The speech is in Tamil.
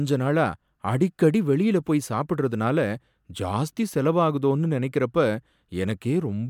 கொஞ்சநாளா அடிக்கடி வெளியில போயி சாப்பிடறதுனால ஜாஸ்தி செலவாகுதோனு நனைக்கிறப்ப எனக்கே ரொம்ப